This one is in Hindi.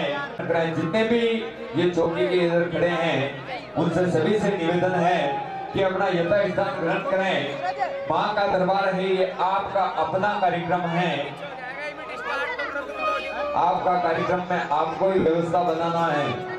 जितने भी ये चौकी के इधर खड़े हैं उनसे सभी से निवेदन है कि अपना यथा स्थान ग्रहण करें माँ का दरबार है ये आपका अपना कार्यक्रम है आपका कार्यक्रम में आपको ही व्यवस्था बनाना है